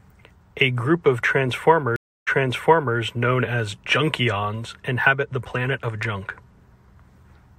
A group of Transformers known as Junkions inhabit the Planet of Junk.